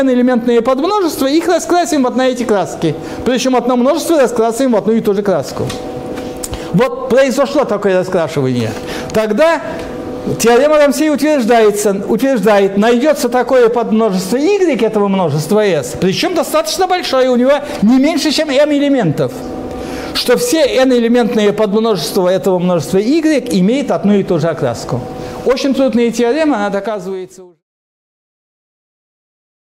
n элементные подмножества и их раскрасим вот на эти краски. Причем одно множество раскрасим в одну и ту же краску. Вот произошло такое раскрашивание. Тогда теорема Рамсей утверждается, утверждает, найдется такое подмножество y этого множества s, причем достаточно большое, у него не меньше, чем n элементов что все n-элементные подмножества этого множества y имеют одну и ту же окраску. Очень трудная теорема, она доказывается уже, университетские курсы она обычно не, не